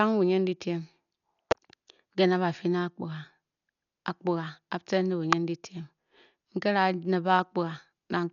jang boyen lefem na nku ba pene apkorka, apkorga alem le boyen letem apkuga na